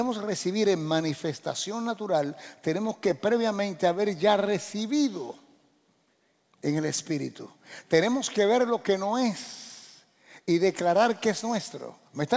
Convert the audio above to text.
recibir en manifestación natural, tenemos que previamente haber ya recibido en el Espíritu. Tenemos que ver lo que no es y declarar que es nuestro. ¿Me están